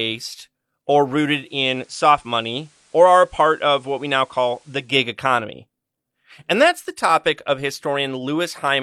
based or rooted in soft money or are a part of what we now call the gig economy. And that's the topic of historian Louis Hyman's